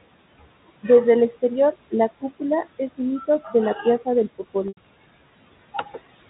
Desde el exterior la cúpula es un hito de la Piazza del Popolo.